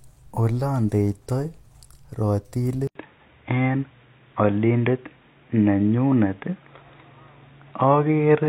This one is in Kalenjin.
Olendeitoi rotilit en olindet nenyunet okere